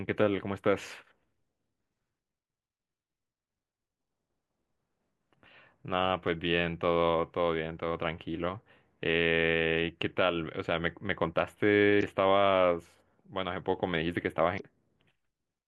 ¿qué tal? ¿Cómo estás? Nada, pues bien, todo, todo bien, todo tranquilo. Eh, ¿qué tal? O sea, me, me contaste estabas, bueno, hace poco me dijiste que estabas saliste?